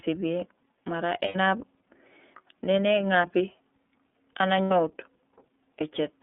nisébiyé mara énaab néni éñapi aan añoot, éjéét